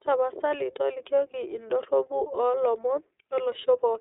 tapasali tolikioki idorropu oo ilomon lolosho